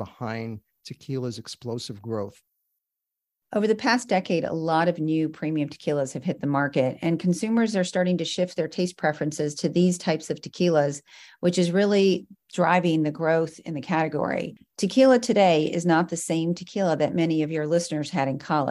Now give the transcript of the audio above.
behind tequila's explosive growth? Over the past decade, a lot of new premium tequilas have hit the market, and consumers are starting to shift their taste preferences to these types of tequilas, which is really driving the growth in the category. Tequila today is not the same tequila that many of your listeners had in college.